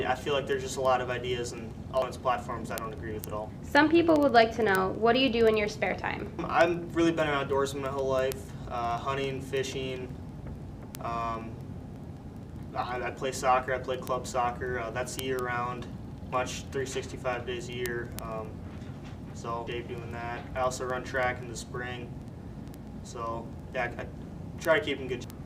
I feel like there's just a lot of ideas in all opponents' platforms I don't agree with at all. Some people would like to know what do you do in your spare time? I've really been an outdoorsman my whole life, uh, hunting, fishing. Um, I, I play soccer. I play club soccer. Uh, that's year round, much 365 days a year. Um, so shape doing that. I also run track in the spring. So yeah, I, I try to keep in good